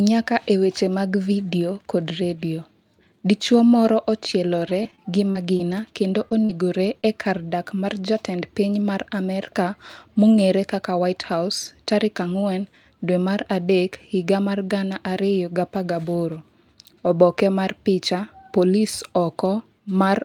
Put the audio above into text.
nyaka e weche mag Vidio kod Redio dichuo moro ochielore gi magina kendo onegore e kar dak mar jatend piny ma amerka mong'ere kaka whitehouse tarik 4 dwe mar adek higa mar 2018 Oboke mar picha, Polis oko mar